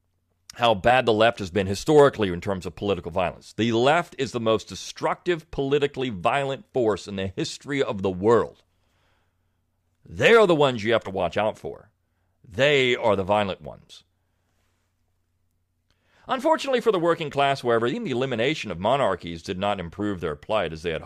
how bad the left has been historically in terms of political violence. The left is the most destructive, politically violent force in the history of the world. They are the ones you have watch out for. They are the violent ones. Unfortunately for the working class, however, even the elimination of monarchies did not improve their plight as they had